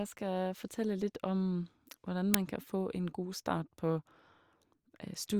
jeg skal fortelle litt om hvordan man kan få en god start på